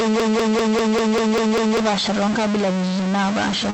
nepaasha toonkabilaritin napaasha.